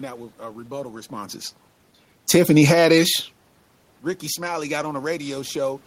out with uh, rebuttal responses. Tiffany Haddish, Rickey Smiley got on a radio show.